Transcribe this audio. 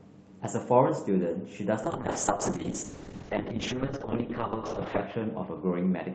as a foreign student she does not have subsidies and insurance only covers a fraction of her growing medical